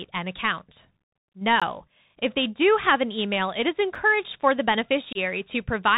an account? No. If they do have an email, it is encouraged for the beneficiary to provide